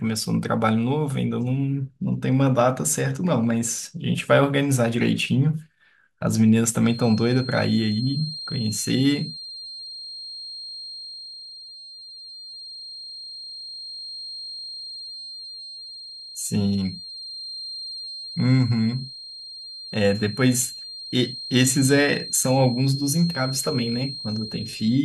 começou no trabalho novo, ainda não, não tem uma data certa, não, mas a gente vai organizar direitinho. As meninas também estão doidas para ir aí, conhecer. Sim. Uhum. É, depois, e- esses é, são alguns dos entraves também, né? Quando tem filho